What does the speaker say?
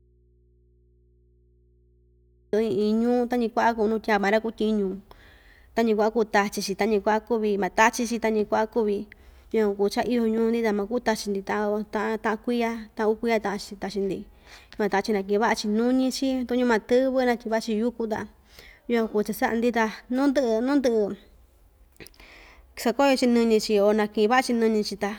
iin iin ñuu tañi kua'a kuu nutya maa ra‑kutyiñu tañi kua'a kuu tachi‑chi tañi kua'a kuvi matachi‑chi tañi ku'va kuvi yukuan kuu cha‑iyo ñuu‑ndi ta makuu tachi‑ndi ta'an ta'an kuiya ta'a uu kuiya ta'an‑chi tachi‑ndi yukuan ta'an‑chi naki'in va'a‑chi nuñi‑chi tuñu matɨ́vɨ natyiva'a‑chi yúku ta yukuan kuu cha‑sa'a‑ndi ta nundɨ'ɨ nundɨ'ɨ sakoyo‑chi nɨñɨ‑chi o naki'in va'a‑chi nɨñɨ‑chi ta